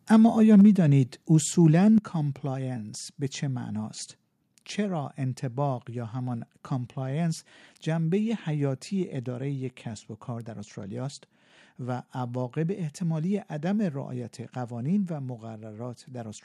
اما آیا می دانید اصولا کمپلاینس به چه معناست؟ چرا انتباق یا همان compliance جنبه حیاتی اداره یک کسب و کار در استرالیا است و عواقب احتمالی عدم رعایت قوانین و مقررات در